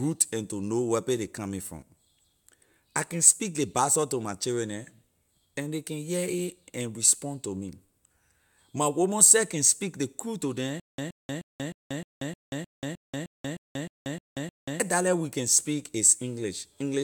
root and to know where play ley coming from I can speak ley bassa to my children neh and ley can hear a and respond to me my woman she can speak ley kru to dem dialect we can speak is english, english